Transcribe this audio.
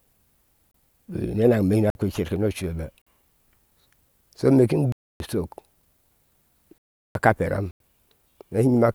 nenaŋme na kp cerke no cuiba so me ki shok akape ram meshi nyime a